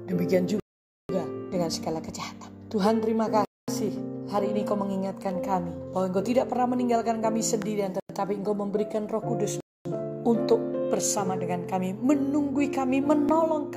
Demikian juga dengan segala kejahatan. Tuhan terima kasih Hari ini kau mengingatkan kami bahwa engkau tidak pernah meninggalkan kami sendirian tetapi engkau memberikan roh kudusmu untuk bersama dengan kami, menunggui kami, menolong